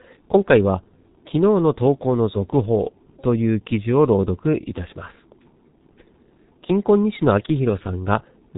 今回は昨日の投稿の続報という記事を朗読いたします。近婚西野昭弘さんが